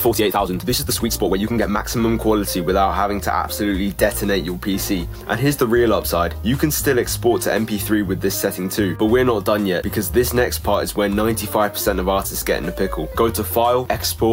48,000. This is the sweet spot where you can get maximum quality without having to absolutely detonate your PC. And here's the real upside, you can still export to MP3 with this setting too, but we're not done yet because this next part is where 95% of artists get in a pickle. Go to File, Export,